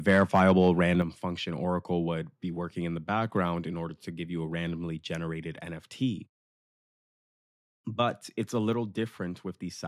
verifiable random function oracle would be working in the background in order to give you a randomly generated NFT. But it's a little different with the